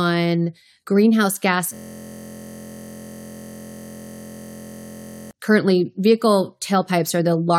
on greenhouse gas currently vehicle tailpipes are the